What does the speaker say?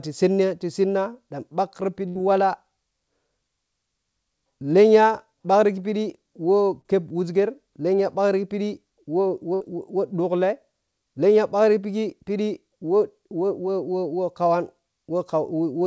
ti sini ti sinna ɗan ɓhakri bhiɗi wallah lenya bhakrighi phiɗi wo kepp wuȝgher lenya bhakrighi phiɗi wowowo ɗhukle lenya ɓhakrighi phiɗi phiɗi wowowo khawon wo kau wo